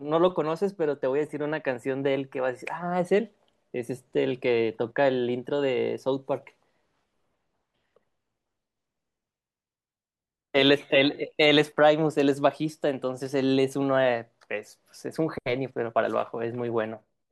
no lo conoces, pero te voy a decir una canción de él que vas a decir, ah, es él, es este el que toca el intro de South Park. Él es, él, él es Primus, él es bajista, entonces él es uno, de- es, pues, es un genio, pero para el bajo es muy bueno.